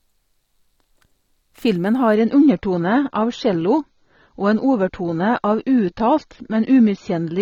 Filmen har en undertone av cello og en overtone av uuttalt, men umiskjennelig